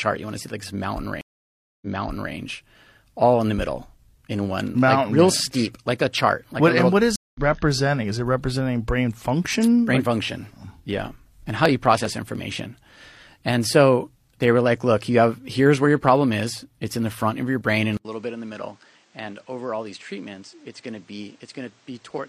chart you want to see like this mountain range all in the middle in one mountain, like real steep, like a chart. Like what, a little, and what is representing? Is it representing brain function? Brain like, function, yeah, and how you process information. And so they were like, "Look, you have here's where your problem is. It's in the front of your brain and a little bit in the middle. And over all these treatments, it's going to be it's going to be tort.